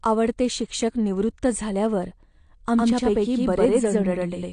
आवडते शिक्षक निवृत्त झाल्यावर आमच्यापैकी बरेचजण रडले.